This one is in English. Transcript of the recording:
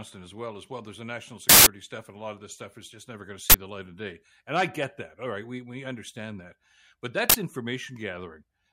Johnston as well, as well. There's a national security stuff, and a lot of this stuff is just never going to see the light of day. And I get that. All right, we we understand that, but that's information gathering.